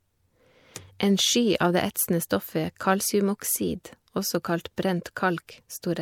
En sky av det etsende stoffet kalsiumoksid, også kalt brent kalk, sto